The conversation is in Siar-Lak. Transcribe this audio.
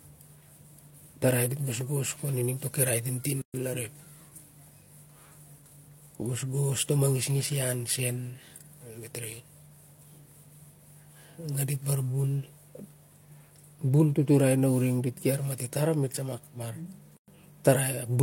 tarai dit gosgos on i ning toh kirai tintin lar ep gosgos toh mang isgis ian sen na mit re a dit barbah, buntuturai na uring na dit ki armati tar ap mit sa ma bar tarai